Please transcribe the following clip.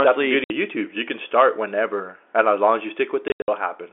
honestly, that's the beauty of YouTube. You can start whenever, and as long as you stick with it, it'll happen.